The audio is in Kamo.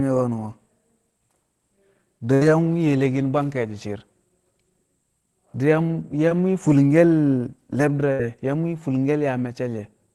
ko̱nu̱n di̱ yang ye̱le̱ki̱n bwang ke̱e̱shi̱ shi̱i̱r di̱ yang mwi̱i̱ fu̱lu̱nke̱l le̱bdi̱r re̱ she̱ di̱ yang mwi̱i̱ fu̱lu̱ngke̱l yaa me̱cce̱l she̱,